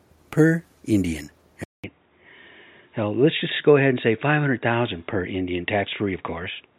per Indian, right? Now, let's just go ahead and say 500,000 per Indian, tax free, of course.